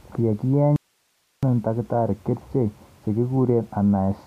Yekiyeenyin kokonin takitari kercheek chekikuren anaeshetic